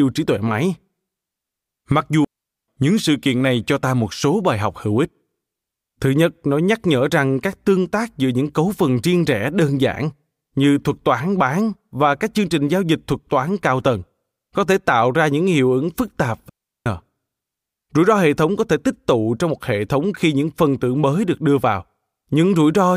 trí tuệ máy. Mặc dù những sự kiện này cho ta một số bài học hữu ích. Thứ nhất, nó nhắc nhở rằng các tương tác giữa những cấu phần riêng rẽ đơn giản như thuật toán bán và các chương trình giao dịch thuật toán cao tầng có thể tạo ra những hiệu ứng phức tạp và ngờ. Rủi ro hệ thống có thể tích tụ trong một hệ thống khi những phần tử mới được đưa vào. Những rủi ro